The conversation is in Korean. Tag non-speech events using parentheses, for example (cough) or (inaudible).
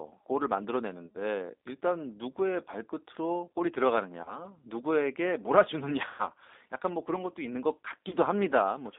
골을 만들어내는데 일단 누구의 발끝으로 골이 들어가느냐, 누구에게 몰아주느냐, (laughs) 약간 뭐 그런 것도 있는 것 같기도 합니다. 뭐